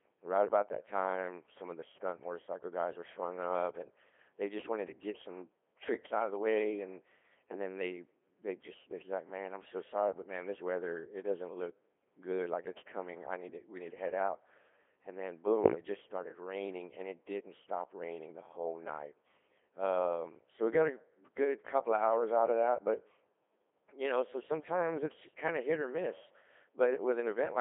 Right about that time, some of the stunt motorcycle guys were showing up, and they just wanted to get some tricks out of the way, and and then they they just they're like, man, I'm so sorry, but man, this weather it doesn't look good. Like it's coming. I need it. We need to head out. And then boom, it just started raining, and it didn't stop raining the whole night. Um, so we got a good couple of hours out of that, but you know, so sometimes it's kind of hit or miss. But with an event